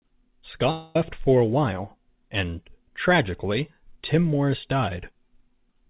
Scott left for a while, and, tragically, Tim Morris died.